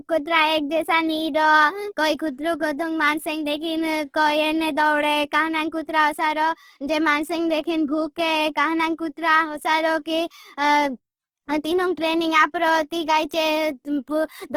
कुट्रा एक जेसा नीरो, कोई कुट्रो खोदों मांसेंग देखिन, कोई ये ने दोड़े। काहनां कुट्रा हुसारो, मुझे मांसेंग देखिन भूके, काहनां कुट्रा हुसारो, की तीनों ट्रेनिंग आपरो, ती गाईचे।